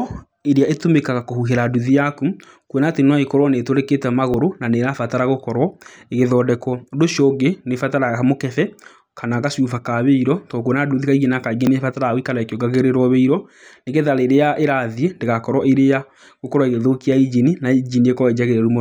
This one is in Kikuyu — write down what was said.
ĩrĩa ĩtũmĩkaga kũhuhĩra nduthi yaku, kuona atĩ no ĩkorwo nĩ ĩtũrĩkĩte magũrũ na nĩ ĩrabatara gũkorwo ĩgĩthondekwo. Ũndũ ũcio ũngĩ nĩ ĩbataraga mũkebe kana gacuba ka oil tondũ nguona nduthi kaingĩ na kaingĩ nĩ ĩbataraga gũikara ĩkĩongagĩrĩrwo oil. Nĩgetha rĩrĩa ĩrathiĩ ndĩgakorwo ĩrĩ ya gũthũkia engine na engine ĩkorwo ĩĩ njagĩrĩru